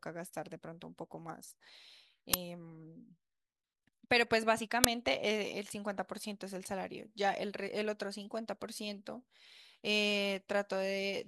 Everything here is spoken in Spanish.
gastar de pronto un poco más Em, pero pues básicamente eh, el 50% es el salario. Ya el, re- el otro 50% eh, trato de